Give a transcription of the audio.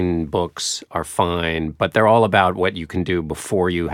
books are fine, but they're all about what you can do before you